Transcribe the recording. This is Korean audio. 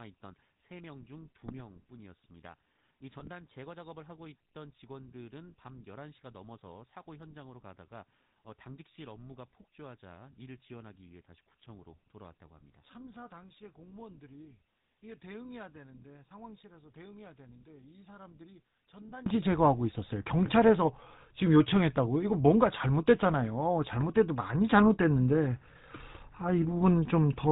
남아있던 세 명 중 두명 뿐이었습니다. 이 전단 제거 작업을 하고 있던 직원들은 밤 11시가 넘어서 사고 현장으로 가다가 어, 당직실 업무가 폭주하자 이를 지원하기 위해 다시 구청으로 돌아왔다고 합니다. 참사 당시에 공무원들이 이게 대응해야 되는데 상황실에서 대응해야 되는데 이 사람들이 전단지 제거하고 있었어요. 경찰에서 지금 요청했다고요? 이거 뭔가 잘못됐잖아요. 잘못돼도 많이 잘못됐는데 아, 이 부분 좀 더